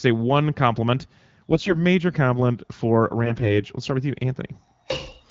say one compliment. What's your major compliment for Rampage? Let's start with you, Anthony.